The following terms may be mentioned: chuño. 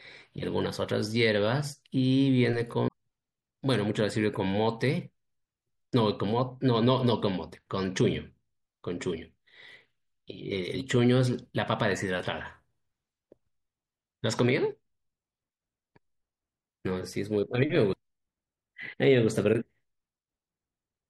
y algunas otras hierbas. Y viene con... Bueno, muchas veces sirve con mote. No, con mo- no, no, no con mote, con chuño. Con chuño. Y, eh, el chuño es la papa deshidratada. ¿Lo has comido? No, sí es muy... A mí me A mí me gusta, pero